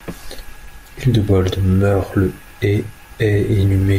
Hildebold meurt le et est inhumé